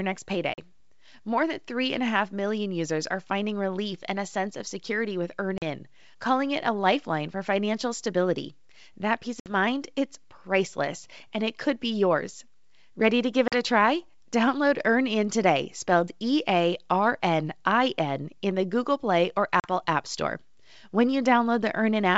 next payday. More than 3.5 million users are finding relief and a sense of security with EarnIn, calling it a lifeline for financial stability. That peace mind, it's priceless, and it could be yours. Ready to give a try? Download EarnIn today, spelled E A R N I N, in the Google Play or Apple App Store. When you download the EarnIn